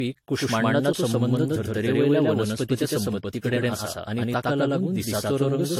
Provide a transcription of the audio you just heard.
कुश्मांडाचो संबंद धर्तरेवयल्या वनस्पतीच्या संपत्तीकडेन आसा आनी ताका लागून दिसाचो रंग